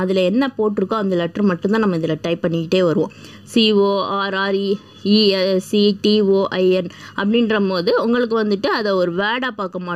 அதில் என்ன போட்டிருக்கோ அந்த லெட்ரு மட்டும்தான் நம்ம இதில் டைப் பண்ணிக்கிட்டே வருவோம் C O R R E D O I N e e e அப்படின்ற போது உங்களுக்கு வந்துட்டு அதை ஒரு வேர்டாக பார்க்க